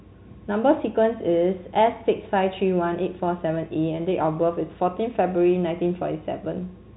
number sequence is S six five tree one eight four seven E and date of birth is fourteen February nineteen forty seven